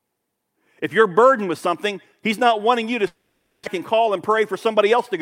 If you're burdened with something, He's not wanting you to and call and pray for somebody else to